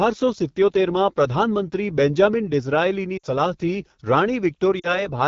અઢારસો સિત્યોતેરમાં પ્રધાનમંત્રી બેન્જામિન ડિઝરાયલીની સલાહથી રાણી વિક્ટોરિયાએ